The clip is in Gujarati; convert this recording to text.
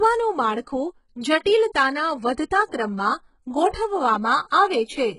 શીખવાનું માળખું જટિલતાના વધતા ક્રમમાં ગોઠવવામાં આવે છે.